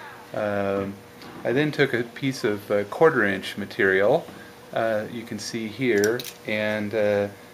Um, I then took a piece of uh, quarter inch material, uh, you can see here, and uh,